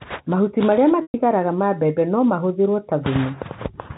Mahuti marĩa matigaraga ma mbembe no matũmĩrwo ta thumu.